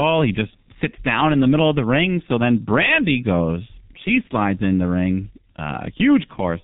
He just sits down in the middle of the ring. So then Brandi goes. She slides in the ring. Uh, huge chorus